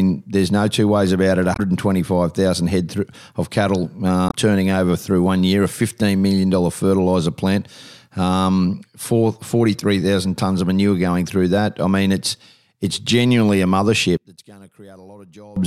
mean, there's no two ways about it. 125,000 head th- of cattle um, turning over through one year, a $15 million fertiliser plant, um, four, 43,000 tonnes of manure going through that. I mean, it's it's genuinely a mothership that's going to create a lot of jobs